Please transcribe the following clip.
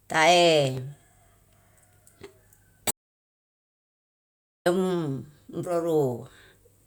tae eum proru